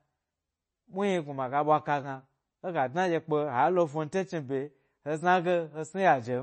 muhni gnumna ga ɓwa ka gna ega dna dye kpe alo fnute chnibye, he zna ge he sni yajem